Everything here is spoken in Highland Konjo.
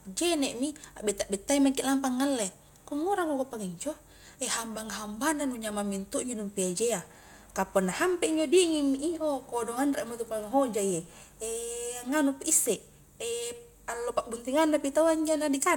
jene' mi, akbetta-bettaing maki lampa ngale, ku ngura kukua pakinjo, hambang-hambang na nu nyamang mento injo dumpi ejayya, ka punna hampe injo dinging mi i, ou kodong anre mo intu pole anghojaie, angnganu pi isse allo pa'buntingang na pi taua injo na di kanre